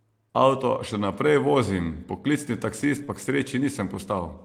Avto še naprej vozim, poklicni taksist pa k sreči nisem postal.